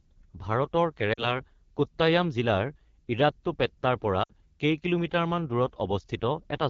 ভাৰতৰ কেৰেলাৰ কোট্টায়াম জিলাৰ ইৰাট্টুপেটাৰ পৰা কেইকিলোমিটাৰমান দূৰত অৱস্থিত এটা